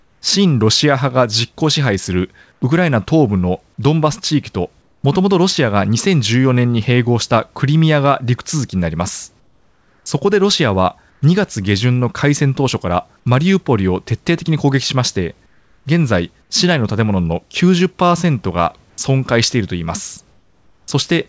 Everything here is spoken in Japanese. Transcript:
親ロシア派が実効支配するウクライナ東部のドンバス地域と、もともとロシアが2014年に併合したクリミアが陸続きになります。そこでロシアは2月下旬の開戦当初からマリウポリを徹底的に攻撃しまして、現在市内の建物の90%が損壊しているといいます。そして